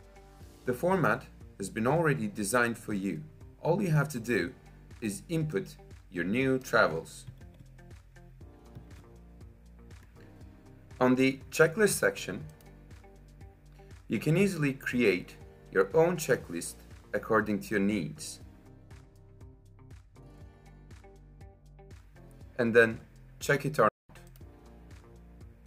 The format has been already designed for you. All you have to do is input your new travels. On the checklist section, you can easily create your own checklist according to your needs. And then check it or not.